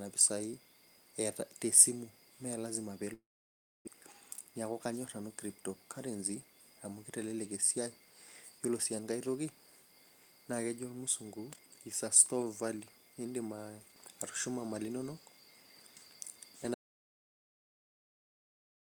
pisai tebenki ime lasima pee eleo niaku kanyor nanu crypto currency amu kitelelel esiai. iyiolo sii enkae toki na kejo ilmusungu is a store of money idim atushuma iropiyiani inonok. enaa keponari